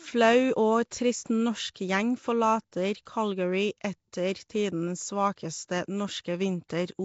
flau og trist norsk gjeng forlater Calgary etter tidenes svakeste norske vinter-OL.